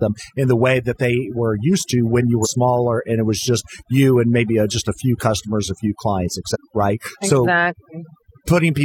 them in the way that they were used to when you were smaller and it was just you and maybe a, uh, just a few customers, a few clients, et Right? Exactly. So putting